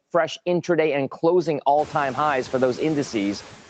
fresh intraday and closing all-time highs for those indices.